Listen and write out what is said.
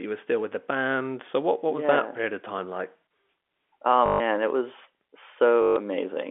you were still with the band. So, what what was yeah. that period of time like? Oh man, it was so amazing.